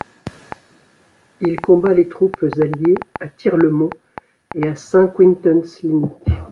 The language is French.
Il combat les troupes alliées à Tirlemont et à Sint-Kwintens-Lennik.